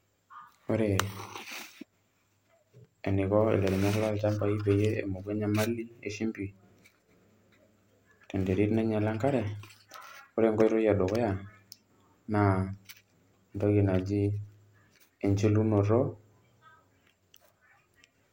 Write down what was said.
Ore eneiko ilairemok loo ilchambai peyie emoku inyamali eshimbi tenterit nainyala enkare, ore enkoitoi edukuya naa ntoki najii enchulunoto